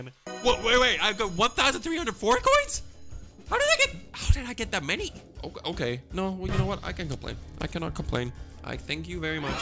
Wait, wait, wait. I've got 1,304 coins? How did I get? How did I get that many? okay. No, well, you know what? I can complain. I cannot complain. I thank you very much